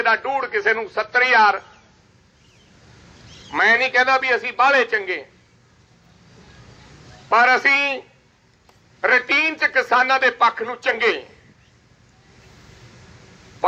ਦਾ ਡੂੜ ਕਿਸੇ ਨੂੰ 70000 ਮੈਂ ਨਹੀਂ ਕਹਿੰਦਾ ਵੀ ਅਸੀਂ ਬਾਹਲੇ ਚੰਗੇ ਪਰ ਅਸੀਂ ਰੂਟੀਨ 'ਚ ਕਿਸਾਨਾਂ ਦੇ ਪੱਖ ਨੂੰ ਚੰਗੇ